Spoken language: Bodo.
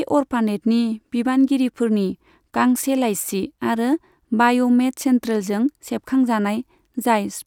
अर्फानेटनि बिबानगिरिफोरनि गांसे लाइसि आरो बाय'मेड सेन्ट्रेलजों सेबखांजानाय, जाय